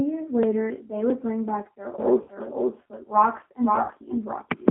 years latter they would bring back their old slogan Rocks and Rockies.